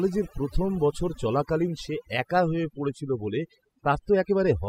কলেজের প্রথম বছর চলাকালীন সে একা হয়ে পড়েছিল বলে তার তো একেবারে